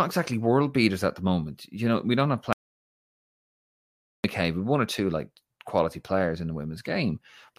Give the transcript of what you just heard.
exactly world beaters at the moment. You know, we don't have players McCabe, one or two like quality players in the women's game.